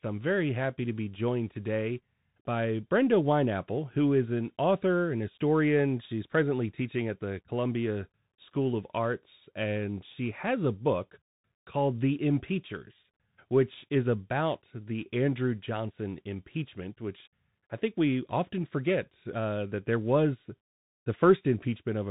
I'm very happy to be joined today by Brenda Wineapple, who is an author, an historian. She's presently teaching at the Columbia School of Arts, and she has a book called The Impeachers, which is about the Andrew Johnson impeachment, which I think we often forget uh, that there was the first impeachment of a